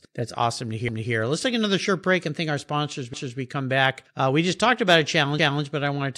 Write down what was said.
that's awesome to hear. Let's take another short break and thank our sponsors. We come back. Uh, we just talked about a challenge, but I want